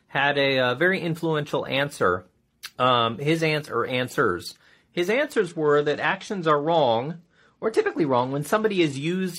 had a, uh, very influential answer. Um, his answer, answers. His answers were that actions are wrong, or typically wrong, when somebody is used